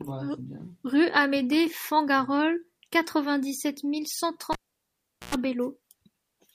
Rue Amédée Fengarol, quatre-vingt-dix-sept mille cent trente Capesterre-Belle-Eau